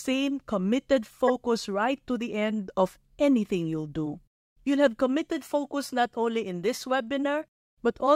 same committed focus right to the end of anything you'll do. You'll have committed focus not only in this webinar, but also